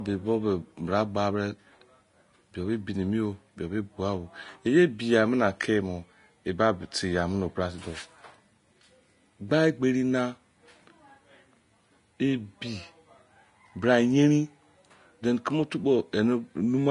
be bo be mirl gba bra be bebi yo be be ebuah ye be ye me na ke eba ten ya mone. Ba egberi nau ebi bra yerui then komo otu kpo numu